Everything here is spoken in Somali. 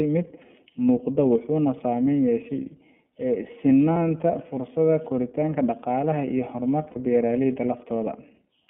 mid muuqda, wuxuuna saameyn ku yeeshaa sinnaanta fursadaha, koritaanka dhaqaalaha iyo horumarka beeraleyda laftooda.